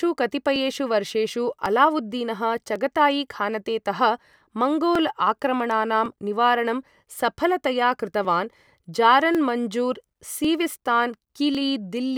कतिपयेषु वर्षेषु अलाउद्दीनः चगताईखानतेतः मंगोल आक्रमणानां निवारणं सफलतया कृतवान्, जारन मञ्जुर्, सिविस्तान, किली, दिल्ली,